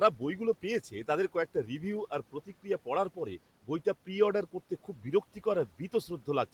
বইগুলো পেয়েছে তাদের কয়েকটা রিভিউ আর প্রতিক্রিয়া পড়ার পরে বইটা প্রিঅর্ডার করতে খুব বিরক্তিকর আর বীতশ্রদ্ধ লাগছে